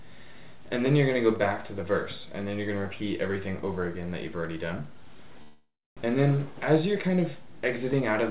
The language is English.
And then you're going to go back to the verse, and then you're going to repeat everything over again that you've already done. And then as you're kind of exiting out of